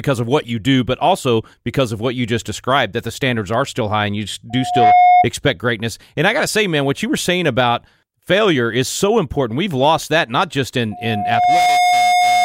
because of what you do, but also because of what you just described that the standards are still high and you do still expect greatness. And I got to say, man, what you were saying about failure is so important. We've lost that not just in, in athletics and, and,